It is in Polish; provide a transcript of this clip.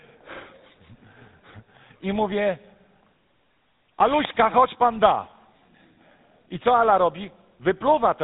i mówię: Aluśka, chodź pan da. I co Ala robi? Wypluwa ten